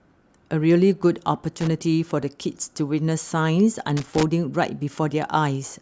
a really good opportunity for the kids to witness science unfolding right before their eyes